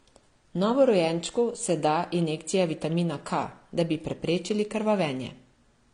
Novorojenčku se da injekcija vitamina K, da bi preprečili krvavenje.